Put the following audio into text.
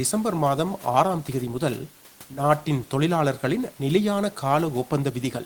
December மாதம் ஆறாம் திகதி முதல் நாட்டின் தொழிலாளர்களின் நிலையான கால ஒப்பந்த விதிகள்